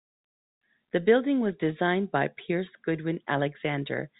The building was designed by Pierce Goodwin Alexander